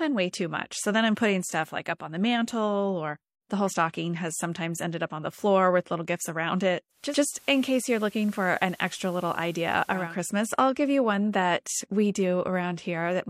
plan way too much. So then I'm putting stuff like up on the mantle or the whole stocking has sometimes ended up on the floor with little gifts around it. Just in case you're looking for an extra little idea around Christmas, I'll give you one that we do around here that